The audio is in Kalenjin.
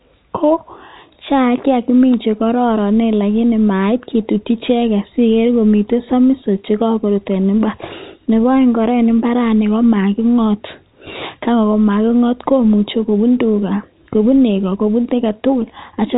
ko chaik chekakimin chekororonen lakini mait kitutyii icheget sikere komiten somisoo chekokoruut en imbar, Nebo oeng en imbarani komakingoot, koyon makingoot komuche kobuun tugaa kobuun negoo anan KO kiy agetugul yeityoo